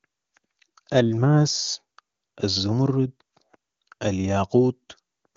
الماس ،الزمرد ،الياقوت